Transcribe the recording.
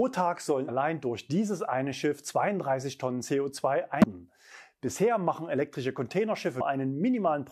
Tag sollen allein durch dieses eine Schiff 32 Tonnen CO2 werden. Bisher machen elektrische Containerschiffe nur einen minimalen